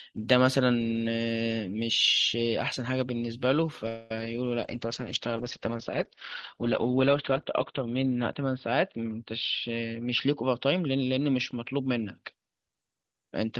ده مثلا آه، مش احسن حاجه بالنسبه له فيقولوا لا انت مثلا اشتغل بس 8 ساعات ول- ولو اشتغلت اكتر من 8 ساعات مش مش ليك اوفر تايم لان لان مش مطلوب منك انت